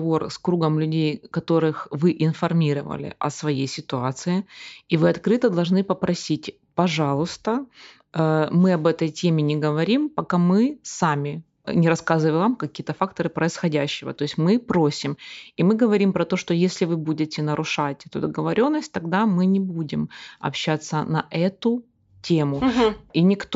розговор з кругом людей, яких ви вы информировали о своей ситуации, и вы открыто должны попросить, пожалуйста, э, мы об этой теме не говорим, пока мы сами не рассказывая вам какие-то факторы происходящего. То есть мы просим, и мы говорим про то, что если вы будете нарушать эту договоренность, тогда мы не будем общаться на эту тему. Угу. И никто